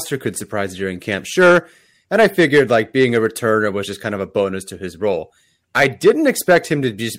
could surprise during camp, sure. And I figured like being a returner was just kind of a bonus to his role. I didn't expect him to just